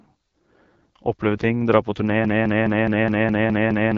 Oppleve ting, dra på turne,